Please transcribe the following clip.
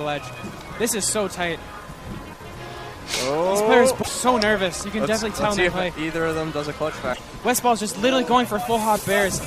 This is so tight. These players so nervous. You can let's, definitely tell them either of them does a clutch Westballz just literally going for full hop bears.